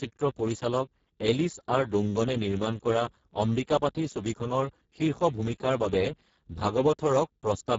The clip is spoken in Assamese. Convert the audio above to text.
চলচ্চিত্ৰ পৰিচালক এলিছ আৰ. ডুংগনে নিৰ্মাণ কৰা অম্বিকাপাথী ছবিখনৰ শীৰ্ষ ভূমিকাৰ বাবে ভাগৱথৰক প্ৰস্তাৱ